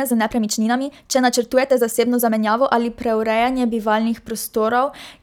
z nepremičninami, če načrtujete zasebno zamenjavo ali preurejanje bivalnih prostorov,